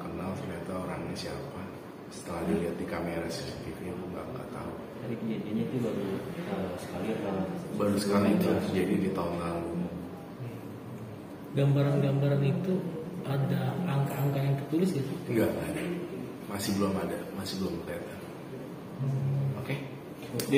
kenal ternyata orangnya siapa setelah dilihat di kamera CCTV aku nggak nggak tahu dari kejadiannya itu baru uh, sekali atau baru sekali itu terjadi di tahun lalu gambaran-gambaran itu ada angka-angka yang tertulis gitu? Enggak ada. Masih belum ada, masih belum kelihatan. Hmm. Oke. Okay. Dia